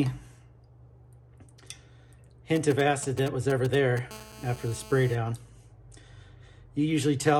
hint of acid that was ever there after the spray down. You usually tell